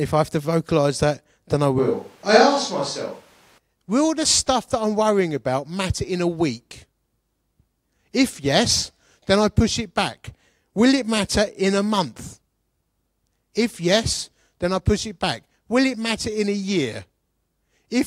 if I have to vocalize that, then I will. I ask myself, will the stuff that I'm worrying about matter in a week? If yes, then I push it back. Will it matter in a month? If yes, then I push it back. Will it matter in a year? If